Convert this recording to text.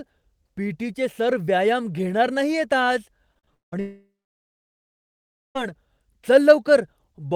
पी.टी.चे sir व्यायाम घेणार नाहियेत आज आणि आपण! चल लवकर,